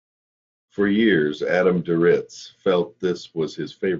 For years Adam Duritz felt this was his favorite